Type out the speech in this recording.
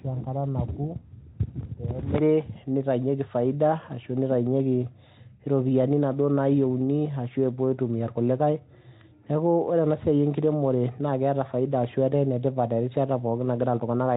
enkata naku peemiri nitayunyeki faida, ashu nitayunyeki iropiani inaduo naayeuni ashu epuo aitumia irkulikai. Neeku ore ena siai enkiremore naake eeta faida ashu etaa ene tipat erishata pookin nagira iltung'anak